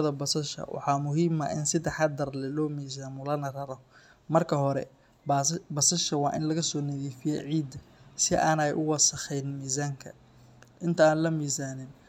basasha, waxaa muhiim ah in si taxadar leh loo miisaamo lana raro. Marka hore, basasha waa in laga soo nadiifiyaa ciidda si aanay u wasakhayn miisaanka. Inta aan la miisaanin,